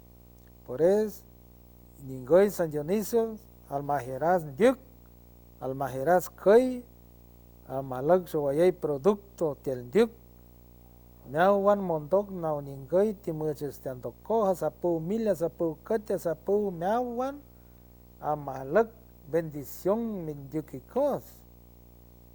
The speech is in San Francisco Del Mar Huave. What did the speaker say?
por es nguy san dionisio almajeras ndyuck meowan monton naow nguy timush este andoj cot saj put mi la sapuy kut, sapuy kut, sapuy meowan aj maj lock bendición ndyuk ikoots